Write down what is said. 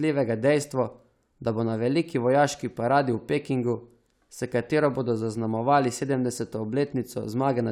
dejstvo, da bo na veliki vojaški paradi v Pekingu, s katero bodo zaznamovali sedemdeseto obletnico zmage